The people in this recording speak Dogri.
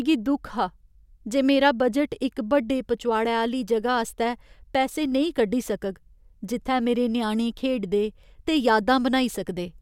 मिगी दुख हा जे मेरा बजट इक बड्डे पचोआड़ै आह्‌ली जगह आस्तै पैसे नेईं कड्ढी सकग जित्थै मेरे ञ्याणे खेढदे ते यादां बनाई सकदे।